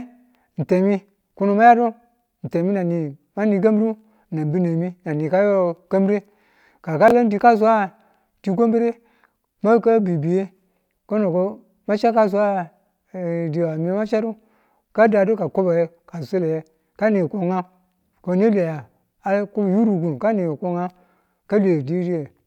ng temi kono ma yadu temi nan ni mani kambiru nan bi̱nemi nan ni ka yo kambire ka kalan dii kasuwa dikwambire kabiyubiye kono ko ma chaudiyu mima chadu ka dadu ka kasuwa ka ka niyu ko ng nga kone lweya? a yurukun ko nga ka lwediwu diyang